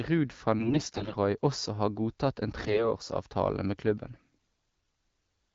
Ruud van Nistelrooy også ha godtatt en treårsavtale med klubben.